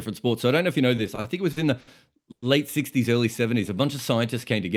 different sports. So I don't know if you know this. I think it was in the late 60s, early 70s. A bunch of scientists came